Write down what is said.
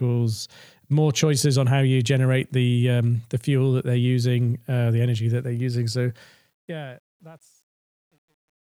vehicles, more choices on how you generate the um, the fuel that they're using, uh, the energy that they're using. So, yeah, that's it, it, it's